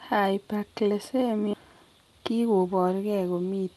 Hyperglycemia kigobor gee komiten